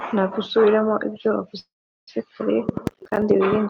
ntabwo usubiramo ibyo wavuze kare kandi wirinda kuvuga ibitari